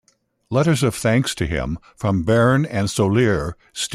Letters of thanks to him from Berne and Soleure still